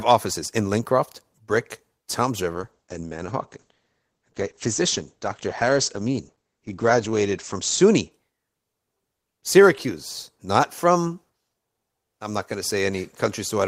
offices in Lincroft, Brick, Toms River, and Manahawkin. Okay. Physician, Dr. Harris Amin. He graduated from SUNY, Syracuse, not from, I'm not going to say any country so I